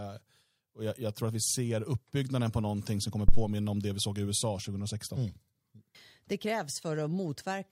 Eh, och jag, jag, tror att vi ser uppbyggnaden på någonting som kommer påminna om det vi såg i USA 2016. Mm. Det krävs för att motverka